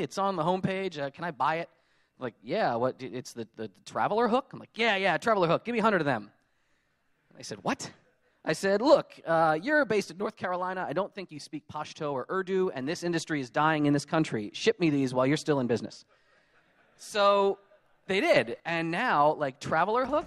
It's on the homepage. Uh, can I buy it?" I'm like, "Yeah, what? It's the, the, the traveler hook." I'm like, "Yeah, yeah, traveler hook. Give me a hundred of them." And I said, "What?" I said, look, uh, you're based in North Carolina. I don't think you speak Pashto or Urdu, and this industry is dying in this country. Ship me these while you're still in business. So they did. And now, like Traveler Hook,